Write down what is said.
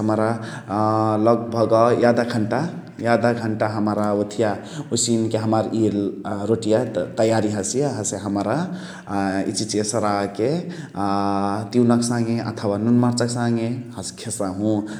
हमरा लगभाग यधा घन्टा हमरा ओथिया ओसिनके हमार रोटिया तयारी हसिय हसे हमरा अ इचिहिची एसराके अ तिउनक साङे अथवा नुन मर्चा क साङे हसे खेसहु ।